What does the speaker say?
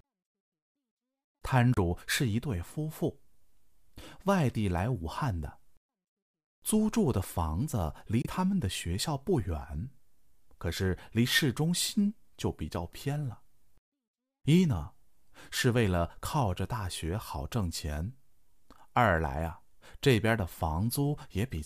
摊主是一对夫妇，外地来武汉的。租住的房子离他们的学校不远，可是离市中心就比较偏了。一呢，是为了靠着大学好挣钱；二来啊，这边的房租也比